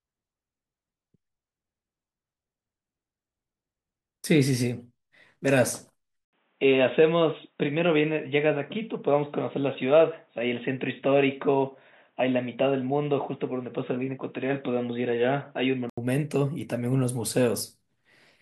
Sí, sí, sí. Verás. Eh, hacemos, primero viene, llegas a Quito, podemos conocer la ciudad, o sea, hay el centro histórico, hay la mitad del mundo, justo por donde pasa la línea ecuatorial, podemos ir allá, hay un monumento y también unos museos.